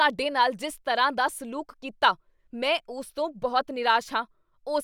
ਸਾਡੇ ਨਾਲ ਜਿਸ ਤਰ੍ਹਾਂ ਦਾ ਸਲੂਕ ਕੀਤਾ, ਮੈਂ ਉਸ ਤੋਂ ਬਹੁਤ ਨਿਰਾਸ਼ ਹਾਂ, ਉਸ